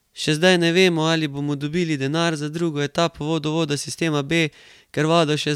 Še zdaj ne vemo, ali bomo dobili denar za drugo etapo vodovoda sistema B, ker vodo še